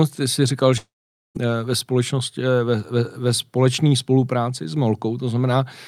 ty jsi říkal, že ve, společnosti, ve, ve, ve společné spolupráci s Molkou, to znamená,